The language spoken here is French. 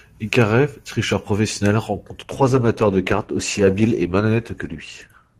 Ikharev, tricheur professionnel rencontre trois amateurs de cartes aussi habiles et malhonnêtes que lui.